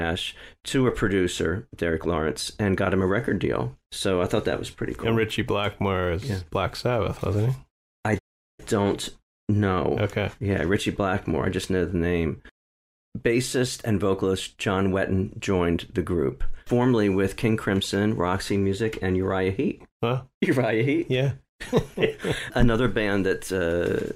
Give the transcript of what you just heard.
Ash to a producer, Derek Lawrence, and got him a record deal. So I thought that was pretty cool. And Ritchie Blackmore is yeah. Black Sabbath, wasn't he? I don't no. Okay. Yeah, Ritchie Blackmore. I just know the name. Bassist and vocalist John Wetton joined the group, formerly with King Crimson, Roxy Music, and Uriah Heep. Huh? Uriah Heep? Yeah. Another band that uh,